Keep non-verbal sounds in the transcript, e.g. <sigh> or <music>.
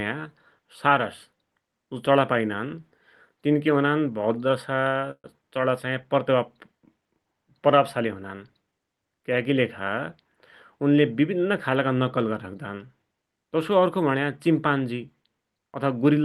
सारस, <hesitation> चडा पाइनान, तिन कि हुनान भौतजसा चडा चाहि <hesitation> प्रभावसाली हुनान । क्याकी लेखा उन्ले विभिन्न खालका नक्कल गरि सक्दान । तसोई अर्खो भुण्या चिम्पान्जी अथवा गुरिल्ला